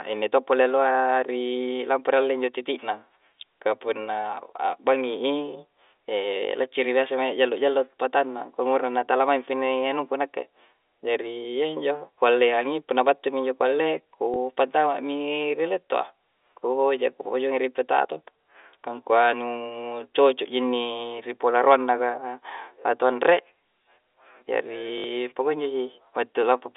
inni to' pole alloa ri lampa nialle injo titi'na. Ka punna a'bangngi i, elacciri biasa mange ajjallo'-jallo patanna ko ngura na tala maimpi inni anungku nakke. Jari iyya injo, kualleangi, punna battu mi injo kualle, kupantama'mi ri letto'a, kuhoja kupa'bajuangi ri peta' a toh. Angkua nu cocok ji inni ri polaroanna kah atau anre'? Jariii pakunjo ji. Battu